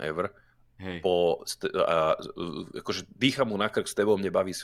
ever. Hej. Po, a, akože dýcha mu na krk, s tebou nebaví